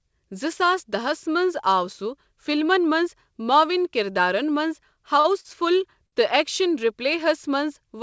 زٕ ساس داہس منٛز آو سُہ فِلمن منٛز، معاوِن كِردارن منٛز، ہاوُس فُل تہٕ ایكشن رِپلے ہس منٛز